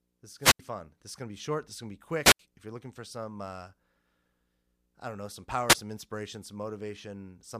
This is fun. This is gonna be short. This is gonna be quick. If you're looking for some, uh, I don't know, some power, some inspiration, some motivation, something